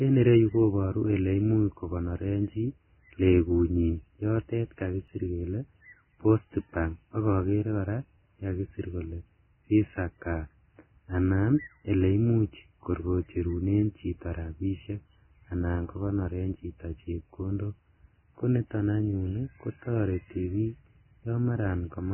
En ireyu koboru kole imuch kokonoren chi legunyin notet kakisir kele postbank ak okere koraa yekakisir kele visa card anan eleimuch kor kocherunen chito rabishek anan kokonoren chito chepkondok koniton anyun kotoreti bik yon maran komoche